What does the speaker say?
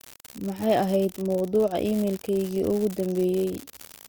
maxay ahayd mawduuca iimaylkeygii u dambeeyay